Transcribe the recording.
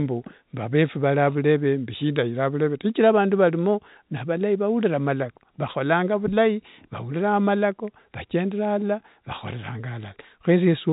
mbu mbavefu varavureve mbu ishida iri avureve shichira vandu varimo navalai vaurira malako vakholanga vulai vauriranga malako vachenderanga alala vakhoreranga alala kho esie